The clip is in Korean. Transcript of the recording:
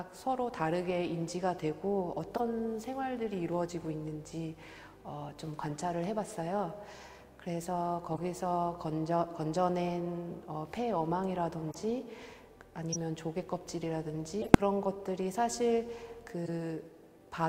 서로 다르게 인지가 되고 어떤 생활들이 이루어지고 있는지 어, 좀 관찰을 해봤어요. 그래서 거기서 건져, 건져낸 어, 폐어망이라든지 아니면 조개 껍질이라든지 그런 것들이 사실 그 바다